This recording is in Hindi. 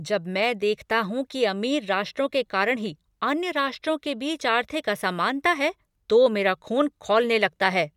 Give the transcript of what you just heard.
जब मैं देखता हूँ कि अमीर राष्ट्रों के कारण ही अन्य राष्ट्रों के बीच आर्थिक असमानता है तो मेरा ख़ून खौलने लगता है।